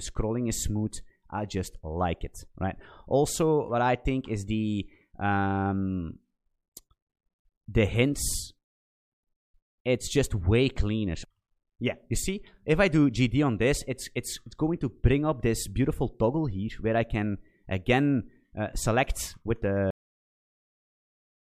scrolling is smooth. I just like it, right? Also, what I think is the um, the hints. It's just way cleaner. Yeah, you see, if I do GD on this, it's, it's going to bring up this beautiful toggle here where I can, again, uh, select with the,